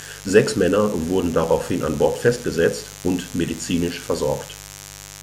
Sechs Männer wurden daraufhin an Bord festgesetzt und medizinisch versorgt.